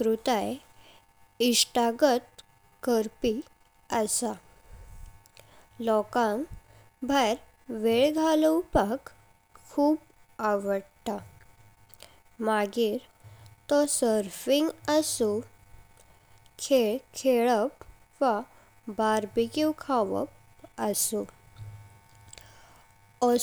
इस्तागत करपी आसा, लोकांक भायर वेल चलोवपाक खूब आवडता मगीर तोह सर्फ़िंग आसु खेल खेलाप वा बार्बेक्यू खावप आसु।